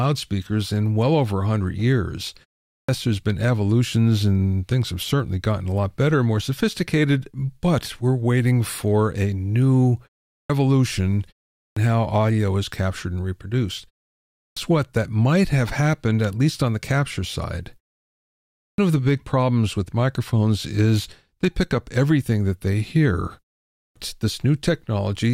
loudspeakers, in well over 100 years. Yes, there's been evolutions and things have certainly gotten a lot better, more sophisticated, but we're waiting for a new revolution how audio is captured and reproduced guess what? That might have happened, at least on the capture side. of the big problems with microphones is they pick up everything that they hear, but this new technology